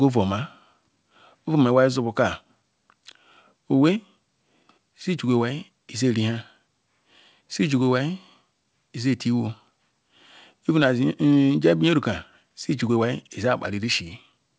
ova omah owu omah iwai zi bu kah owei si ljigwu iwai ize-eri nha si ijiguru iwai ize eti uwoh even as nge bu nyeruka si igigwu iwai iza kpalili ishi nhe